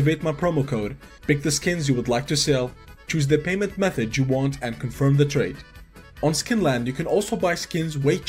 my promo code, pick the skins you would like to sell, choose the payment method you want and confirm the trade. On Skinland, you can also buy skins way